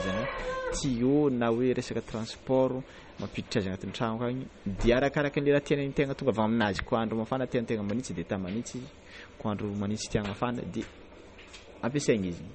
karazagna tuyau na hoe resaka transport mampiditra azy agnatin'ny tragno agny de arakaraka anle raha tiantegna atongavana aminazy koa andro mafana tiantegna magnitsy na kô andro magnitsy tiàgna afana de ampiasaina izy.